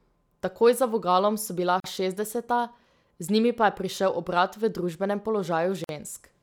Takoj za vogalom so bila šestdeseta, z njimi pa je prišel obrat v družbenem položaju žensk.